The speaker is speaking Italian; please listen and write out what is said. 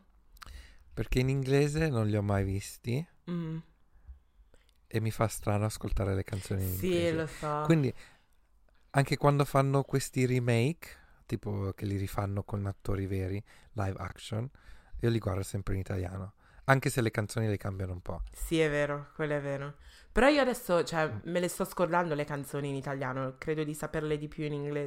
Perché in inglese non li ho mai visti. Mm. E mi fa strano ascoltare le canzoni in sì, inglese. Sì, lo so. Quindi anche quando fanno questi remake, tipo che li rifanno con attori veri, live action, io li guardo sempre in italiano. Anche se le canzoni le cambiano un po'. Sì, è vero, quello è vero. Però io adesso, cioè, me le sto scordando le canzoni in italiano, credo di saperle di più in inglese.